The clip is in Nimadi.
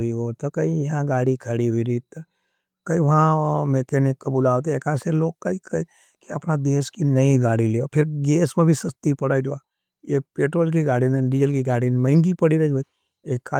रही होती। कै यहां गारी खड़ी विरीत, कै वहां मेकेनिक को बुलाओं। एकाले लोग कह रहे है, अपना देश की नई गारी लाओं। फिर गेस में भी सस्ती पड़ाएँ। यह पेटॉल की गारी नहीं, डीजल की गारी नहीं, महिंगी पड़ी रहे हैं। एकाले